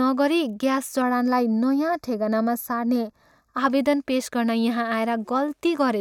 नगरी ग्यास जडानलाई नयाँ ठेगानामा सार्ने आवेदन पेस गर्न यहाँ आएर गल्ती गरेछु।